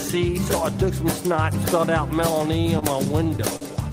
see, so I took some snot and spelled out Melanie on my window.